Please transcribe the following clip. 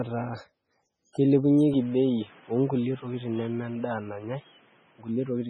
aataa kilepieki bei oonkulie tokitin nemendaa nanyai kulie tokitin